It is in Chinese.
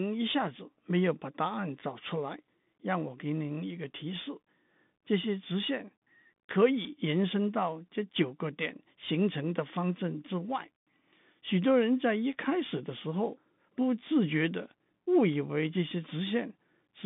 一下子没有把答案找出来，让我给您一个提示：这些直线可以延伸到这九个点形成的方阵之外。许多人在一开始的时候，不自觉的误以为这些直线。只